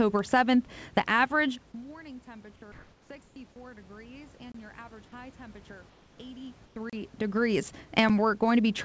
7th. The average morning temperature, 64 degrees, and your average high temperature, 83 degrees. And we're going to be